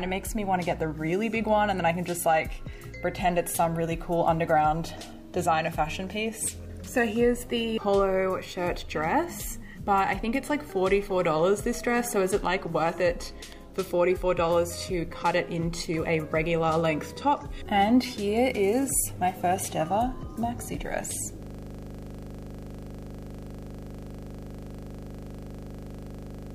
of makes me want to get the really big one and then I can just like pretend it's some really cool underground designer fashion piece. So here's the polo shirt dress, but I think it's like $44 this dress. So is it like worth it for $44 to cut it into a regular length top? And here is my first ever maxi dress